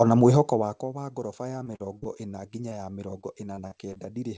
Ona mwakoĩnĩ wakwa wa goroba ya mĩrongo ĩna nginya ya mĩrongo ĩna na kenda ndĩrĩ